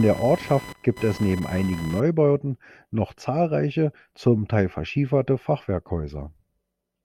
der Ortschaft gibt es neben einigen Neubauten noch zahlreiche, zum Teil verschieferte, Fachwerkhäuser.